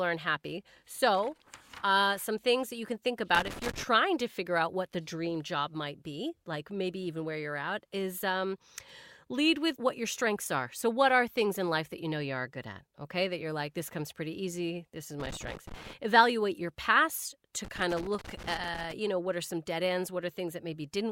are unhappy. So, uh, some things that you can think about if you're trying to figure out what the dream job might be, like maybe even where you're at, is um, Lead with what your strengths are. So, what are things in life that you know you are good at? Okay, that you're like, this comes pretty easy. This is my strengths. Evaluate your past to kind of look uh, you know what are some dead ends what are things that maybe didn't